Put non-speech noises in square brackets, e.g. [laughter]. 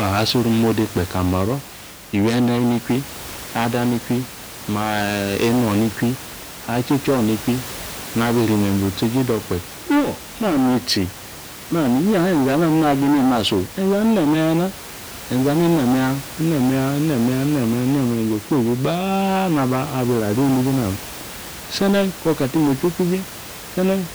aboru imode kali maro̱ iywi ene nichwi, ada nichwi [hesitation] eno̱ nichwi ali icheche o̱ nichwi nabi isri inze̱nze̱ otseje do̱ kpe. Fuo, manitsi mani, inyaha enze ana nina agi nena so. Ezena ninemayara, e̱nze̱ na inemeya inemeya inemeya inemeya inemeya e̱nze̱ okpeebi gbaa nabi iro̱ arii nibi na me̱. Se̱ne̱ kaka timanyi ochuochu bi [unintelligible]